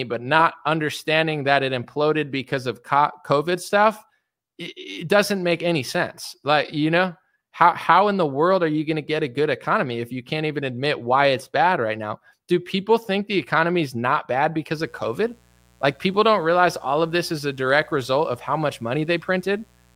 but not understanding that it imploded because of COVID stuff, it, doesn't make any sense. Like, you know, how, how in the world are you going to get a good economy if you can't even admit why it's bad right now? Do people think the economy is not bad because of COVID? Like, people don't realize all of this is a direct result of how much money they printed